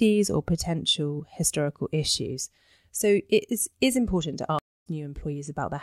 or potential historical issues. So, it is, is important to ask new employees about their